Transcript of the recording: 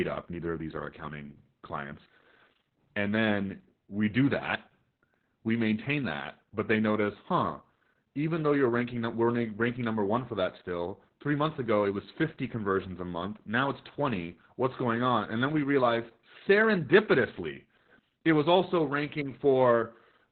up. Neither of these are accounting clients. And then we do that, we maintain that, but they notice, huh? even though you're ranking we're ranking number one for that still three months ago it was 50 conversions a month now it's 20 what's going on and then we realize serendipitously it was also ranking for